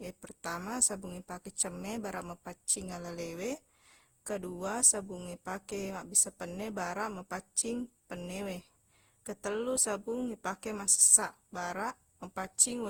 iye pertama sabung ipake cemme baraq mapaccing alalewe kedua sabung ipake mabbissa penne baraq mapaccing pennewe ketellu sabung ipake massessaq baraq mapaccing